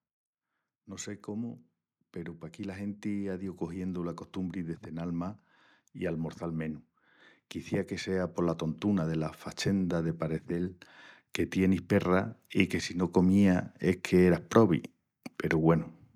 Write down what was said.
No sé cómu peru paquí la genti á diu cogiendu la costumbri de cenal más i almorçal menus. Quiciás que sea pola tontuna dela fachenda de parecel que tienis perras i que si no comías es qu'eras probi peru, güenu,